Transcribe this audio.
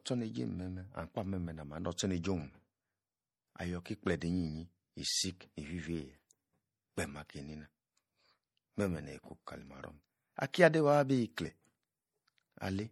anor-tchor-neijem-meh-meh, ahm-kpaah, meh-meh na-mah nor-tchor neijorn meh ayor-ki gbledei-nyi-yi-isi ni-ifi-feyi-yah kpeem akei-neina meh-meh-neyi ku-kali-maror. Akiadei bah bi-kleh, alei